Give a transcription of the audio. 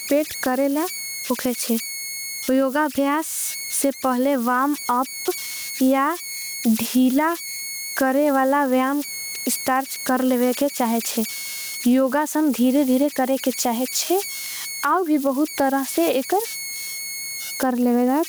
पेट। करेला होकेछे योग अभ्यास से पहले वाम अप या धीला। करेवाला वियाम स्टार्च कर लेवेला चाहेछे योगासन धीरे धीरे। करेके चाहेछे आव भी बहुत तरह से एकर कर लेवेला